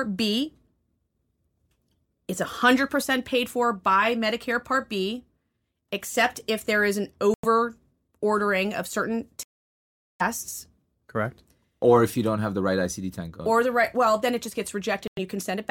Part B. It's 100% paid for by Medicare Part B, except if there is an over ordering of certain tests Correct. Or if you don't have the right ICD 10 code. or the right, well, then it just gets rejected and you can send it